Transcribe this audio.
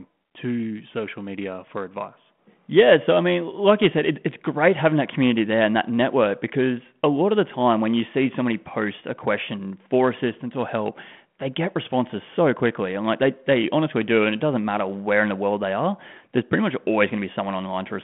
to social media for advice? Yeah, so I mean, like you said, it, it's great having that community there and that network because a lot of the time when you see somebody post a question for assistance or help, they get responses so quickly and like they, they honestly do and it doesn't matter where in the world they are there's pretty much always going to be someone online to